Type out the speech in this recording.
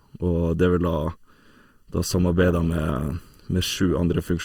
Og det vil da da samarbeider jeg med med sju andre